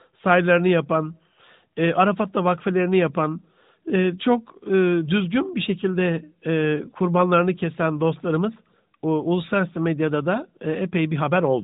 sayılarını yapan, e, Arafat'ta vakfelerini yapan, e, çok e, düzgün bir şekilde e, kurbanlarını kesen dostlarımız o, uluslararası medyada da e, epey bir haber oldu.